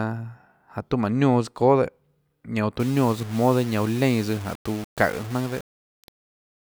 taâ jáhå tiuã manã niónãs tsøã çóâs dehâ ñanã uå tiuã niónâs jmóâs dehâ ñanã oå leínãs tsøã jáhå tuã çaùhås maønâ dehâ